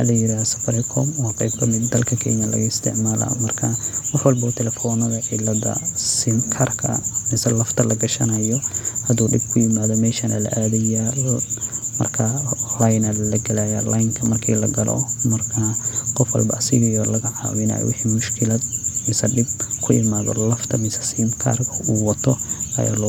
la yirahda safaricom waa qeyb kamid eh dalka Kenya laga isticmaalo marka wax walbo oo taleefonada cilada sim karka misee lafta lagashanayo haduu dhib ku imaado meshan aya la aadaya marka leyn ayana lagelaya leynka marki lagalo marka qof walbo asaga aya la caawinaya wixi mushkulad mise dhib ku imaado lafta mise sim karka uu wato aya